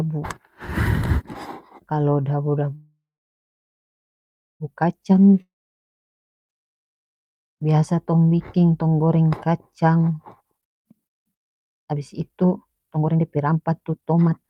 dabu kalo dabu dabu kacang biasa tong biking tong goreng kacang abis itu tong goreng dia pe rampah tu tomat